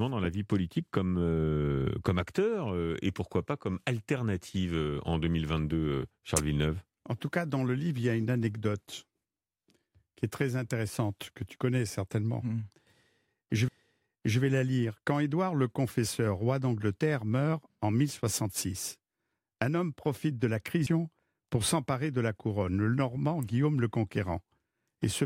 dans la vie politique comme, euh, comme acteur et pourquoi pas comme alternative en 2022, Charles Villeneuve En tout cas, dans le livre, il y a une anecdote qui est très intéressante, que tu connais certainement. Hmm. Je vais la lire. Quand Édouard le Confesseur, roi d'Angleterre, meurt en 1066, un homme profite de la crise succession pour s'emparer de la couronne, le Normand Guillaume le Conquérant. Et ce